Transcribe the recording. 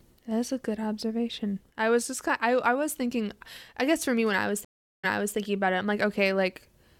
That's a good observation. I was just kind. Of, I I was thinking, I guess for me when I was thinking about it, I'm like, okay, like